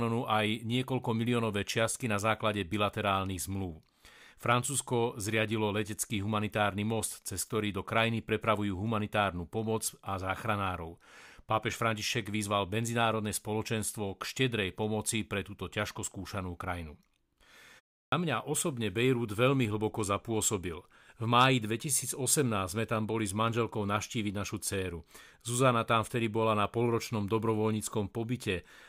aj niekoľko miliónové čiastky na základe bilaterálnych zmluv. Francúzsko zriadilo letecký humanitárny most, cez ktorý do krajiny prepravujú humanitárnu pomoc a záchranárov. Pápež František vyzval benzinárodné spoločenstvo k štedrej pomoci pre túto ťažko skúšanú krajinu. Na mňa osobne Bejrút veľmi hlboko zapôsobil. V máji 2018 sme tam boli s manželkou naštíviť našu dceru. Zuzana tam vtedy bola na polročnom dobrovoľníckom pobyte